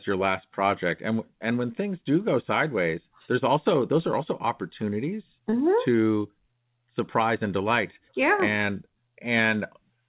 your last project. And and when things do go sideways, there's also those are also opportunities mm-hmm. to surprise and delight. Yeah. And and